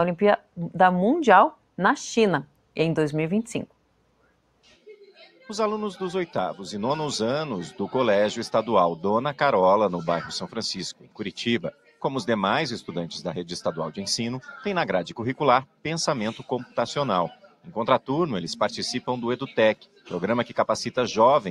Olimpíada Mundial na China em 2025. Os alunos dos oitavos e nonos anos do Colégio Estadual Dona Carola, no bairro São Francisco, em Curitiba, como os demais estudantes da rede estadual de ensino, tem na grade curricular pensamento computacional. Em contraturno, eles participam do EduTech, programa que capacita jovens